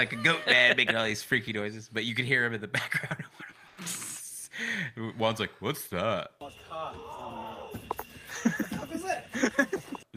like a goat man making all these freaky noises, but you could hear him in the background. Juan's like, what's that? is it?